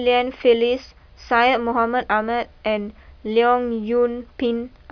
Lian Phyllis Syed Mohamed Ahmed and Leong Yoon Pin